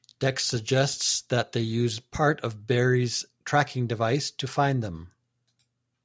Dex suggests that they use part of Beary's tracking device to find them.